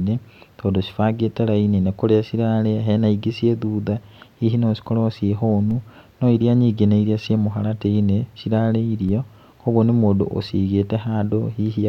tondũ cibangĩte raini, nĩ kũrĩa cirarĩa, hena ingĩ ciĩ thutha, hihi no cikorwo ciĩ hũnu no iria nyingĩ nĩ iria ciĩ mũharatĩ-inĩ cirarĩa irio, koguo nĩ mũndũ ũcigĩte handũ, hihi